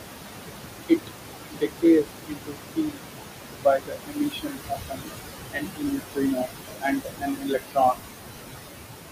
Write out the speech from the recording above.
It decays into Be by the emission of an antineutrino and an electron.